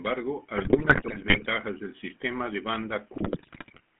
embargo, algunas desventajas del sistema de banda Ku.